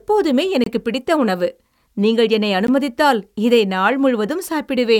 எப்போதுமே எனக்கு பிடித்த உணவு, நீங்கள் என்னை அனுமதித்தால், இதை நாள் முழுவதும் சாப்பிடுவேன்.